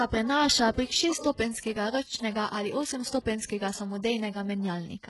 prenaša prek šeststopenjskega ročnega ali osemstopenjskega samodejnega menjalnika.